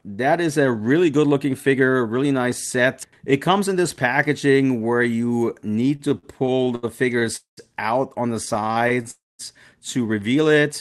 that is a really good looking figure, really nice set. It comes in this packaging where you need to pull the figures out on the sides to reveal it.